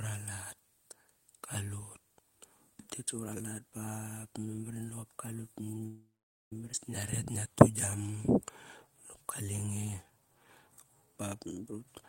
savaralat, kalut, utet savar alat ba ba memar nop kalut, memar ngia ret ngia tu gia mung Nokop kalenge ba ba